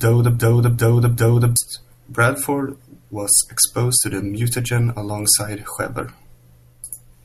defused, Bradford was exposed to the mutagen alongside Xever.